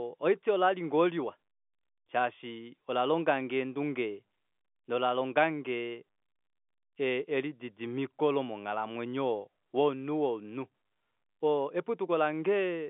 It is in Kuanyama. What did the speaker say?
ohaiti okwali ngoo liwa shaashi olalongange eendunge nolalongange elididimiki lomonghalamweyo younhu womunhu eputuko lange